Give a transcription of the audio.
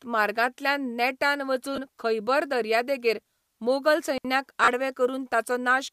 मार्गांतल्यान नेटान वचून खैबर दर्यादेगाचेर मोगल सैन्याक आडवें करून ताचो नाश